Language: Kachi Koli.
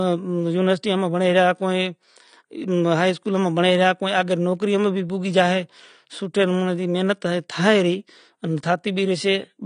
یونیورسٹی ما بھنڑے رہیا، کوئے ہائے اسکول ما بھنڑے رہیا، کوئے آگڑ نوکری موں بھی بھوگی جائے۔ سوٹھے نمڑاں تھی محنت تہ تھائے ری ان تھاتھی بھی رہشے۔